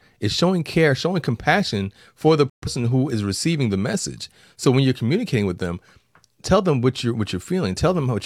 is showing care, showing compassion for the person who is receiving the message. So when you're communicating with them, tell them what you're what you're feeling, tell them what